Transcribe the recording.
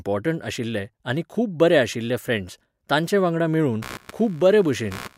important आशिल्ले आनी खूब बरे आशिल्ले फ्रँड्स, तांचेवांगडा मेळून, खूब बरेभशेन,